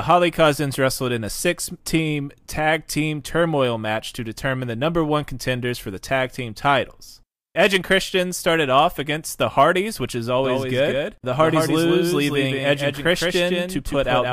Holly Cousins wrestled in a six team tag team turmoil match to determine the number one contenders for the tag team titles. Edge and Christian started off against the Hardys, which is always good. The Hardys lose, leaving Edge and Christian to put out